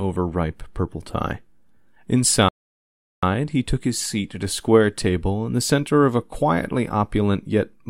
overripe purple tie. Inside, he took his seat at a square table in the center of a quietly opulent yet